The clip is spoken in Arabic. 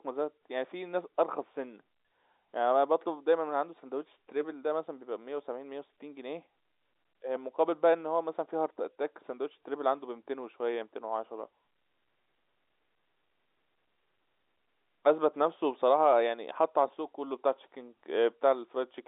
ما زالت يعني في ناس ارخص سن يعني انا بطلب دايما من عنده سندوتش تريبل ده مثلا بيبقى 170 160 جنيه آه، مقابل بقى ان هو مثلا في هارت اتاك سندوتش تريبل عنده ب 200 وشويه 210 اثبت نفسه بصراحه يعني حط على السوق كله بتاع تشيكن بتاع الفرايد تشيكن